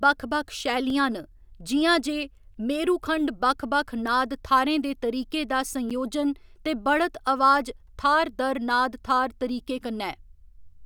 बक्ख बक्ख शैलियां न, जि'यां जे मेरुखण्ड बक्ख बक्ख नाद थाह्‌रें दे तरीके दा संयोजन ते बढ़त अवाज थाह्‌‌‌र दर नाद थाह्‌‌‌र तरीके कन्नै।